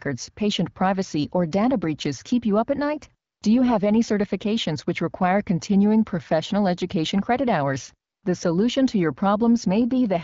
records, patient privacy, or data breaches keep you up at night? Do you have any certifications which require continuing professional education credit hours? The solution to your problems may be the